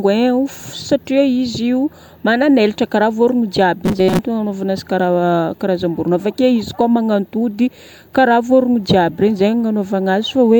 pingoin, satria izy io mananelatra karaha vorogno jiaby. Zegny antony nagnanovagna azy karaha karamborogno avakeo izy koa magnantody karaha vorogno jiaby regny zegny nagnanovagnazy fa hoe